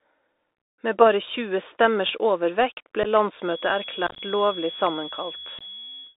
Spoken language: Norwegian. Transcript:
Med bare 20 stemmers overvekt ble landsmøtet erklært lovlig sammenkalt.